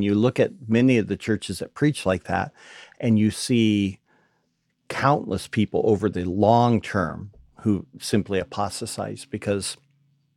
you look at many of the churches that preach like that, and you see countless people over the long term who simply apostatize because